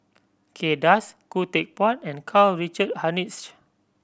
Kay Das Khoo Teck Puat and Karl Richard Hanitsch